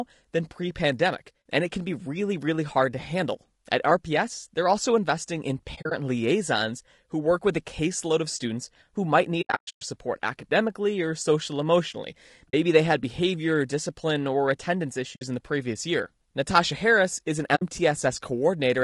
than pre pandemic, and it can be really, really hard to handle. At RPS, they're also investing in parent liaisons who work with a caseload of students who might need extra support academically or social emotionally. Maybe they had behavior, discipline, or attendance issues in the previous year. Natasha Harris is an MTSS coordinator